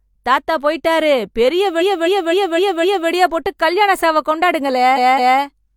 தாத்தா போயிட்டாரு, பெரிய வெடியா போட்டு கல்யாண சாவ கொண்டாடுங்கலே.